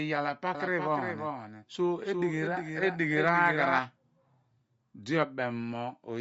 iyal apaari pho ni so edighi raghara di obem mo